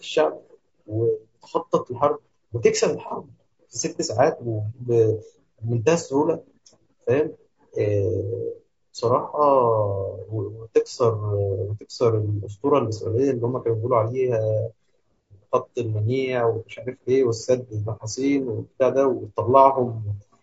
الشعب وتخطط الحرب وتكسب الحرب في ست ساعات وبمنتهى السهوله فاهم آه، بصراحة و- وتكسر وتكسر الأسطورة الإسرائيلية اللي هم كانوا بيقولوا عليها خط المنيع ومش عارف إيه والسد النحاسين والبتاع ده وتطلعهم